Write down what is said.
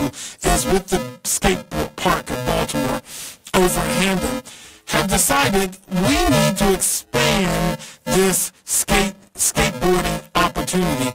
is with the skate park of Baltimore over in Hampden, have decided we need to expand this skate skateboarding opportunity